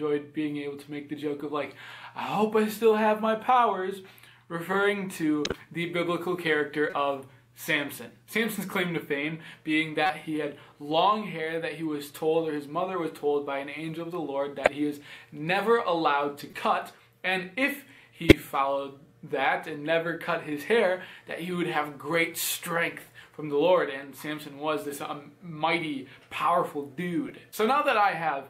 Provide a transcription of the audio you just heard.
enjoyed being able to make the joke of like, I hope I still have my powers referring to the biblical character of Samson. Samson's claim to fame being that he had long hair that he was told, or his mother was told by an angel of the Lord, that he is never allowed to cut, and if he followed that and never cut his hair, that he would have great strength from the Lord. And Samson was this um, mighty, powerful dude. So now that I have